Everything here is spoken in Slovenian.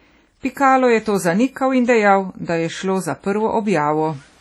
Pikalo je to zanikal in dejal, da je šlo za prvo objavo.